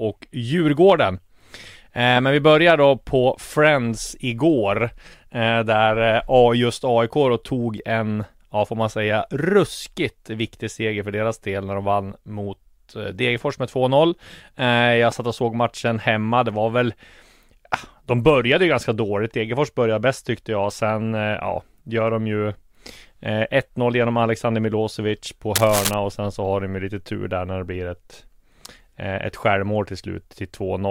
och Djurgården. Eh, men vi börjar då på Friends igår, eh, där eh, just AIK då tog en, ja får man säga, ruskigt viktig seger för deras del när de vann mot Degerfors med 2-0. Jag satt och såg matchen hemma, det var väl ah, de började ju ganska dåligt. Degerfors började bäst tyckte jag. Sen, ja, gör de ju 1-0 eh, genom Alexander Milosevic på hörna och sen så har de ju lite tur där när det blir ett, eh, ett självmål till slut till 2-0